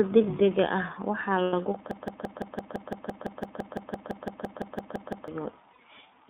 degdega ah waxaa lagu eego